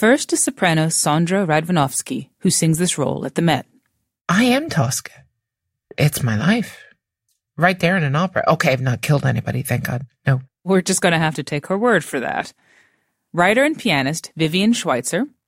first is soprano Sondra Radvanovsky, who sings this role at the Met. I am Tosca. It's my life. Right there in an opera. Okay, I've not killed anybody, thank God. No. We're just going to have to take her word for that. Writer and pianist Vivien Schweitzer.